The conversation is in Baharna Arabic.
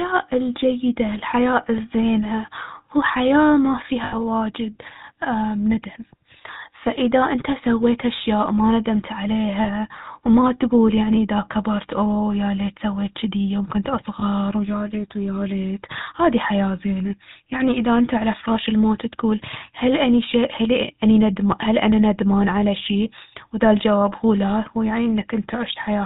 الجيدة، الحياة الزينة، هو حياة ما فيها واجد ندم. فإذا انت سويت أشياء ما ندمت عليها وما تقول يعني اذا كبرت "أوووة يا ليت سويت جذي يوم كنت أصغر" و ياليت ويا ليت، هاذي حياة زينة. يعني اذا انته على فراش الموت تقول "هل أني- هل أنا ندمان على شي؟" اذا الجواب هو لا يعني انك انته عشت حياة